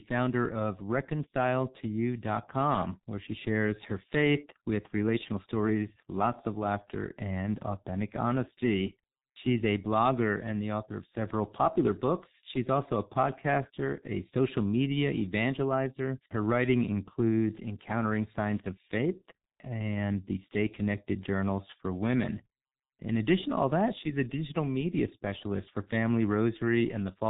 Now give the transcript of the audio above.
founder of reconciledtoyou.com, where she shares her faith with relational stories, lots of laughter, and authentic honesty. She's a blogger and the author of several popular books. She's also a podcaster, a social media evangelizer. Her writing includes Encountering Signs of Faith and the Stay Connected Journals for Women. In addition to all that, she's a digital media specialist for Family Rosary and the Fall